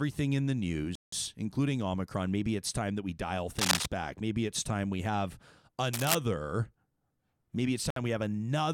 everything in the news, including Omicron, maybe it's time that we dial things back. Maybe it's time we have another maybe it's time we have another